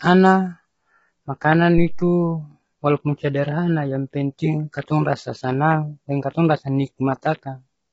"ana, makanan itu walaupun sederhana yang penting katong rasa sanang, deng katong rasa nikmat akang."